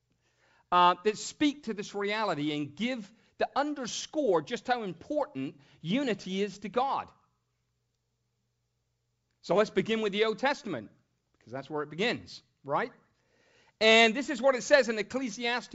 uh, that speak to this reality and give the underscore just how important unity is to God. So let's begin with the Old Testament, because that's where it begins, right? And this is what it says in Ecclesiastes